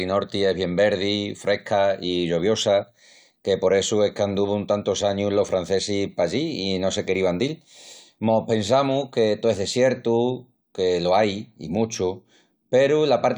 norti es bien verdi, fresca i lloviosa, que por essu es qu'anduvun tantus añus los francesis pallí i no se querivan dil. Mos pensamus que tó es desiertu, que lo ai i muchu, peru la parti